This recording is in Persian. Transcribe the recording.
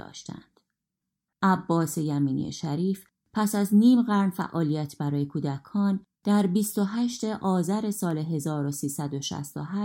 داشتند. عباس یمینی شریف پس از نیم قرن فعالیت برای کودکان در 28 آذر سال 1368